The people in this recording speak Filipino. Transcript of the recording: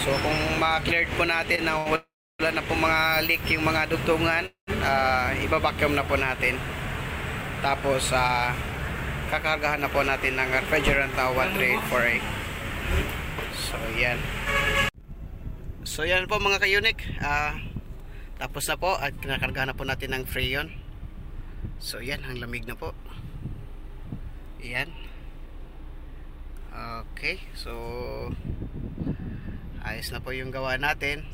so kung ma-cleared po natin na wala na po mga leak yung mga dugtungan uh, ah, ibabacuum na po natin tapos uh, kakargahan na po natin ng refrigerant na 13848 ano so yan So yan po mga ka-unic. Uh, ah, tapos na po at kinakarga na po natin ng Freon. So yan, ang lamig na po. Yan. Okay, so ayos na po yung gawa natin.